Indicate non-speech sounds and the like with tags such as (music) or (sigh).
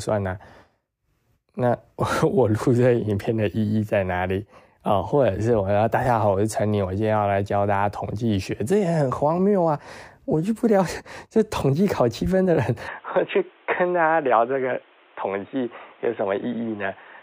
算呢？那 (laughs) 我录这影片的意义在哪里啊？或者是我要大家好，我是陈宁，我今天要来教大家统计学，这也很荒谬啊！我就不聊 (laughs) 这统计考七分的人，(laughs) 我去跟大家聊这个统计有什么意义呢？